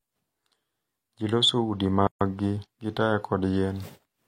Ji loso udi maggi gi taya kod yien,